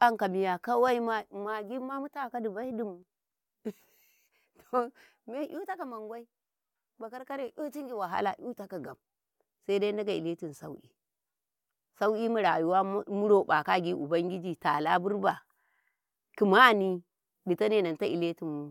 anka miya kawai magima mata kadibai dimu me itaka mangyai bakar-kare itunki wahala itakagam sai dai Ndagei iletum sauki, sauki ma rayuwa muraƃaka agyi ubangiji tala birba kumani ditane Nnanta iletum